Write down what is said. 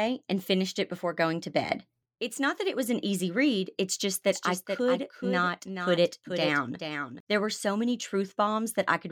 and finished it before going to bed. It's not that it was an easy read, it's just that I could not put it down. There were so many truth bombs that I could